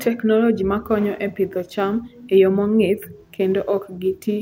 teknoloji makonyo e pidho cham e yo mong'ith kendo ok giti